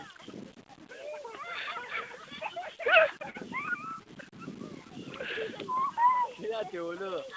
no, ¡Qué boludo.